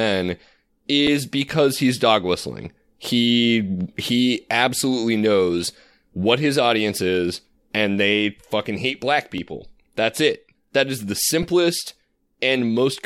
men is because he's dog whistling. He he absolutely knows what his audience is and they fucking hate black people. That's it. That is the simplest and most